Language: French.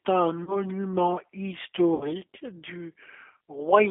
un monument historique du